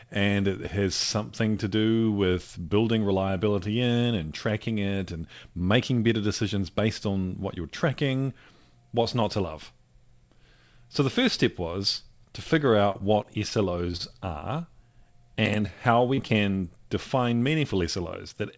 and it has something to do with building reliability in and tracking it and making better decisions based on what you're tracking. What's not to love? So, the first step was to figure out what SLOs are and how we can define meaningful SLOs that